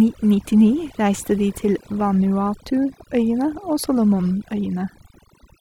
1999 reiste de til Vanuatuøyene og Solomonøyene.